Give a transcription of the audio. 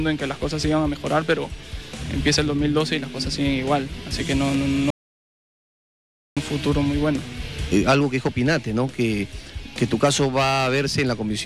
en que las cosas iban a mejorar, pero empieza el 2012 y las cosas siguen igual. Así que no, futuro muy bueno. Eh, algo que es opinate ¿no? Que, que tu caso va a verse en la